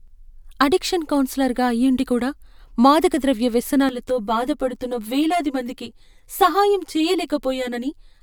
addiction కౌన్సిలర్గా అయి ఉండి కూడా, మాదకద్రవ్య వ్యసనాలతో బాధపడుతున్న వేలాది మందికి సహాయం చేయలేకపోయానని